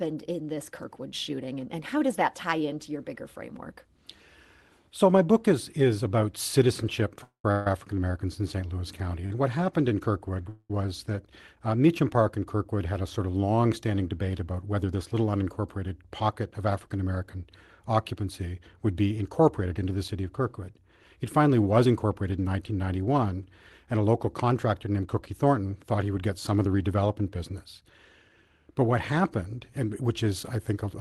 in this Kirkwood shooting, and, and how does that tie into your bigger framework? So my book is is about citizenship for African Americans in St. Louis County, and what happened in Kirkwood was that uh, Meacham Park and Kirkwood had a sort of long-standing debate about whether this little unincorporated pocket of African American occupancy would be incorporated into the city of Kirkwood. It finally was incorporated in 1991, and a local contractor named Cookie Thornton thought he would get some of the redevelopment business. But what happened, and which is, I think, a,